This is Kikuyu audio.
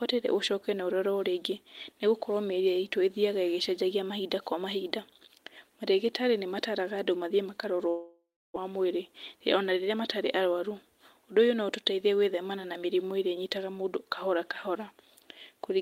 ũbataire ũcoke nororwo rĩngĩ, nĩ gũkorwo mĩrĩ itũ ĩthiaga ĩgĩcenjagia mahinda kwa mahinda, marĩgĩtarĩ nĩ mataraga andũ mathiĩ makarorwo wa mwĩrĩ, ona rĩrĩa matarĩ arwaru, ũndũ ũyũ no ũtũteithia gwĩthemana na mĩrimũ ĩrĩa ĩyitaga mũndũ kahora kahora, kũringana